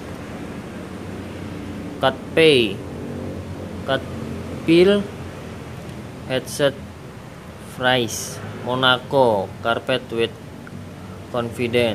Cut pay. Cut pill headset Fries Monaco Carpet with Confidence